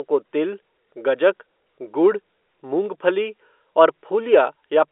को तिल, गज्जक, गुड़, मूंगफली और फूलिया या